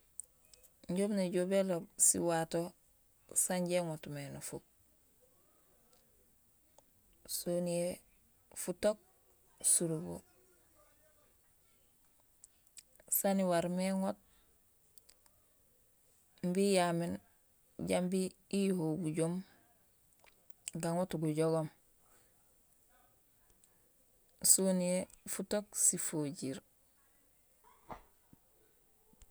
Injé umu néjool béloob siwato sanja iŋotmé nufuuk; soniyee futook surubo. Saan iwarmé iŋoot imbi iyaméén jambi iyuhohul bujoom gaŋoot gujogoom soniyee futook sifojiir.